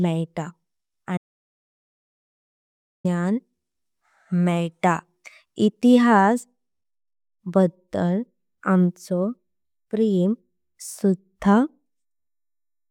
मेळता ज्ञान मेळता। इतिहासां बद्दल आमचो प्रेम सुधा